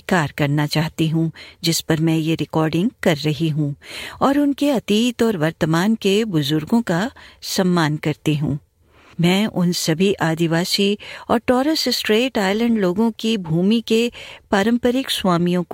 स्वीकार करना चाहती हूँ जिस पर मैं ये रिकॉर्डिंग कर रही हूँ और उनके अतीत और वर्तमान के बुजुर्गों का सम्मान करती हूँ मैं उन सभी आदिवासी और टॉरस स्ट्रेट आइलैंड लोगों की भूमि के पारंपरिक स्वामियों